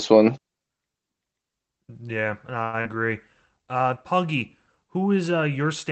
one. Yeah, I agree. Uh, Puggy, who is uh, your